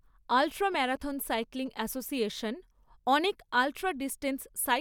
ultra marathon cycling association অনেক ultra distance